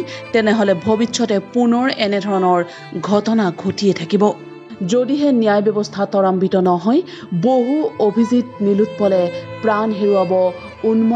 তেনেহ'লে ভৱিষ্যতে পুনৰ এনেধৰণৰ ঘটনা ঘটিয়ে থাকিব যদিহে ন্যায় ব্যৱস্থা ত্বৰান্বিত নহয় বহু অভিজিত নীলোৎপলে প্ৰাণ হেৰুৱাব উন্মাদ